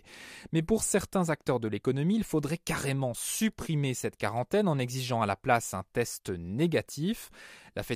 Mais pour certains acteurs de l'économie, il faudrait carrément supprimer cette quarantaine en exigeant à la place un test négatif. La